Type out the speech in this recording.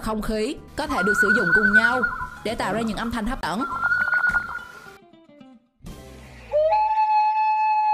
không khí có thể được sử dụng cùng nhau để tạo ra những âm thanh hấp dẫn